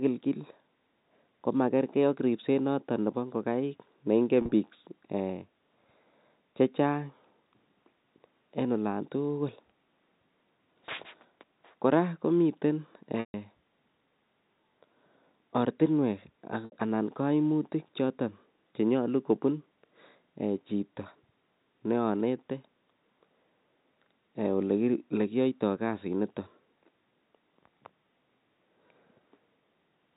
chepogilgil komagergee ak ribseet noton nebo ngogaik neingein biikk chechang en olontugul, kora komiten eeh ortinweek anan koimutik chotn chenyolu kobun chito neonete elekiyoitoo kasit niton,